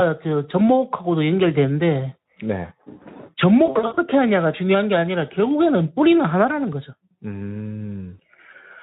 저접목하고도 연결되는데 네. 접목을 어떻게 하냐가 중요한 게 아니라 결국에는 뿌리는 하나라는 거죠. 음.